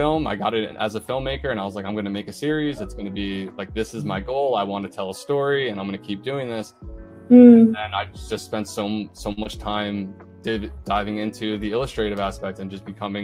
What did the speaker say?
film i got it as a filmmaker and i was like i'm going to make a series it's going to be like this is my goal i want to tell a story and i'm going to keep doing this Mm. And I just spent so so much time div- diving into the illustrative aspect and just becoming